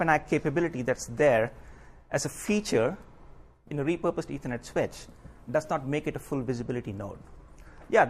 and ag capability that's there as a feature in a repurposed Ethernet switch, does not make it a full visibility node. Yeah,